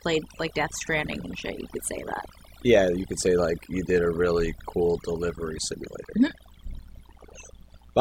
played like Death Stranding and shit, you could say that yeah, you could say like you did a really cool delivery simulator. Mm-hmm.